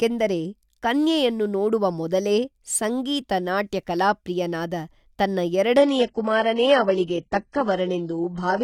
ಏಕೇಂದರೆ ಕನ್ಯೆಯನ್ನು ನೋಡುವ ಮೊದಲೇ ಸಂಗೀತ ನಾಟ್ಯ ಕಲಾಪ್ರಿಯನಾದ ತನ್ನ ಎರಡನೆಯ ಕುಮಾರನೇ ಅವಳಿಗೇ ತಕ್ಕ ವರನೆಂದು